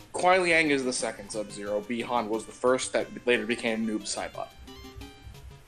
Kuai Liang is the second Sub Zero. Bihan was the first that later became Noob Saibot.